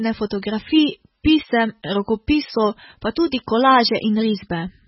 fotografij, pisem, rokopisov, pa tudi kolaže in risbe.